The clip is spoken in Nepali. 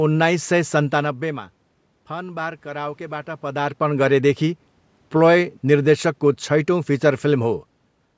उन्नाइस सय सन्तानब्बेमा फन बार कराओकेबाट पदार्पण गरेदेखि प्लोय निर्देशकको छैटौँ फिचर फिल्म हो,